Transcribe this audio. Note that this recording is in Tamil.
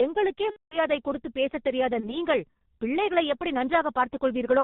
எங்களுக்கே மரியாதை கொடுத்து பேசத் தெரியாத நீங்கள், பிள்ளைகளை எப்படி நன்றாகப் பார்த்துக்கொள்வீர்களோ